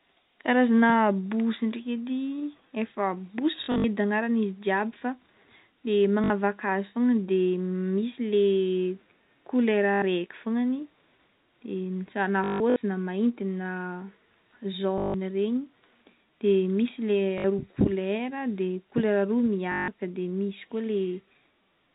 Karazagna bosy ndraiky edy efa bosy fogna edy agnarany izy jiaby fa le manavaka azy fognany de misy le kolera raiky fognany de mitsagna fotsy na maintigny na jaune regny de misy le aroa kolera de kolera aroa miaraka de misy koa le